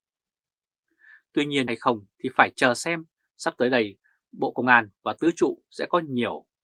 Tuy nhiên hay không thì phải chờ xem sắp tới đây Bộ Công an và Tứ Trụ sẽ có nhiều